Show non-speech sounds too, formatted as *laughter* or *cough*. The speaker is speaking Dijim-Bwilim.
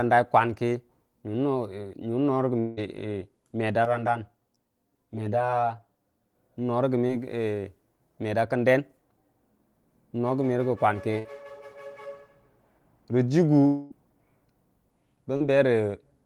*unintelligible* hwan kə mer da kənde hiin. Rəjigu bən be rə